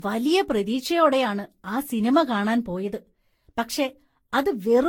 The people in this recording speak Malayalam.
വലിയ പ്രതീക്ഷയോടെയാണ് ആ സിനിമ കാണാന്‍ പോയത്, പക്ഷേ അത്